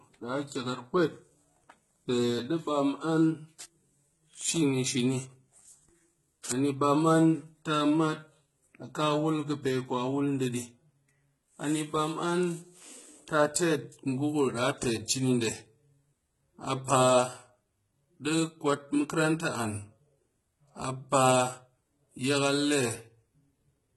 ɗaa kyakar pwet, pe di bam an shini shini, a ni bam an ta mat di kaa wul khi pe ku an dee ni di, a ni bam an ta tet ngu ku daa te cini dee a paa ɗi kwat makaranta an, a paa yakal la